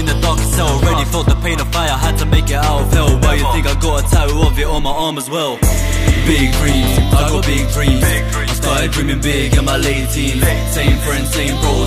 the dark hell Already felt the pain of fire, had to make it out of hell Why you think I got a tattoo of it on my arm as well? Big dreams, I got big dreams I started dreaming big in my late teens Same friends, same bros